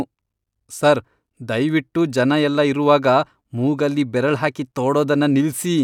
Sir, ದಯ್ವಿಟ್ಟು ಜನ ಎಲ್ಲ ಇರುವಾಗ ಮೂಗಲ್ಲಿ ಬೆರಳ್ಹಾಕಿ ತೋಡೋದನ್ನ ನಿಲ್ಸಿ.